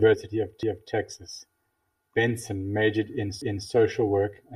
University of Texas, Benson majored in social work